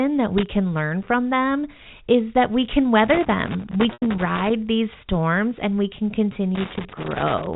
that we can learn from them is that we can weather them. We can ride these storms and we can continue to grow